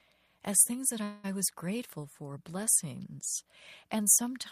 as things that I was grateful for, blessings. And